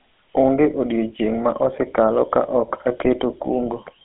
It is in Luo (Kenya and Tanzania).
onge pdiochieng' ma osekalo ka ok aketo kungo